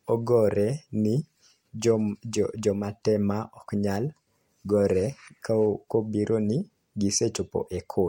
ogore ni jo joma te ma ok nyal gore ko kobiro ni gisechopo e court